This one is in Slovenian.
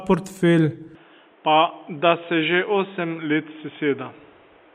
portfelj pa da se že osem let seseda.